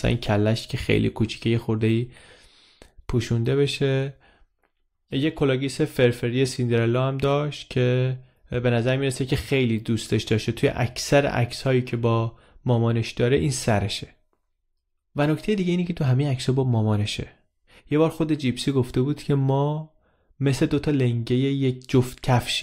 این کلش که خیلی کوچیکه یه خورده ای پوشونده بشه یه کلاگیس فرفری سیندرلا هم داشت که به نظر میرسه که خیلی دوستش داشته توی اکثر عکس هایی که با مامانش داره این سرشه و نکته دیگه اینه که تو همه عکس‌ها با مامانشه یه بار خود جیپسی گفته بود که ما مثل دوتا لنگه یک جفت کفشیم